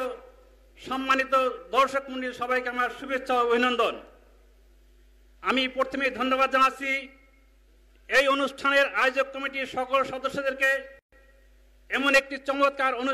সম্মানিত দর্শক মন্ডলী সবাইকে আমার শুভেচ্ছা অভিনন্দন আমি প্রথমে ধন্যবাদ জানাচ্ছি এই অনুষ্ঠানের আয়োজক কমিটির সকল সদস্যদেরকে এমন একটি চমৎকার